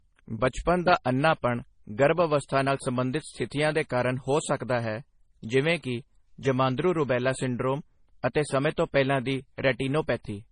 ਬਚਪਨ ਦਾ ਅੰਨ੍ਹਾਪਣ ਗਰਭ ਅਵਸਥਾ ਨਾਲ ਸੰਬੰਧਿਤ ਸਥਿਤੀਆਂ ਦੇ ਕਾਰਨ ਹੋ ਸਕਦਾ ਹੈ, ਜਿਵੇਂ ਕਿ ਜਮਾਂਦਰੂ ਰੁਬੈਲਾ ਸਿੰਡਰੋਮ ਅਤੇ ਸਮੇਂ ਤੋਂ ਪਹਿਲਾਂ ਦੀ ਰੈਟੀਨੋਪੈਥੀ।